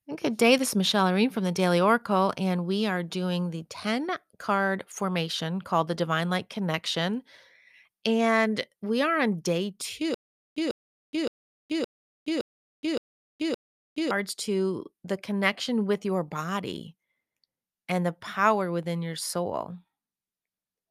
Good day. This is Michelle Irene from the Daily Oracle, and we are doing the 10 card formation called the Divine Light Connection. And we are on day two regards to the connection with your body and the power within your soul.